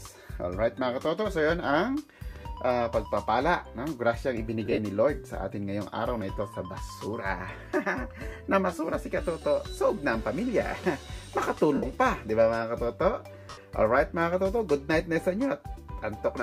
Alright mga katoto. So yun ang uh, pagpapala ng grasyang ibinigay ni Lord sa atin ngayong araw na ito sa basura. na basura si katoto. Sob na ang pamilya. Makatulong pa. Di ba mga katoto? Alright mga katoto. Good night na sa inyo. Antok na